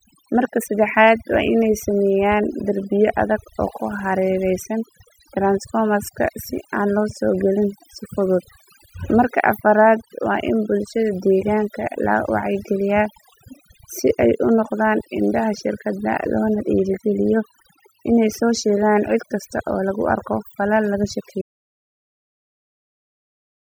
marka dadaxat wa Ina sameeyan darbiya adeeg oo kuharareyskan transformer ka an lo sokalin si futhut, marka afaarat wa Ina bulshada deganga aykaliyan si ay u noqdan sheergada lona deerikaliyoh inay sosheekan ceedkasto oo lagu arkoh qoof falal lakashakeeyoh